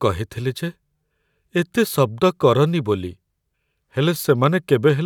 କହିଥିଲି ଯେ ଏତେ ଶବ୍ଦ କରନି ବୋଲି, ହେଲେ ସେମାନେ କେବେ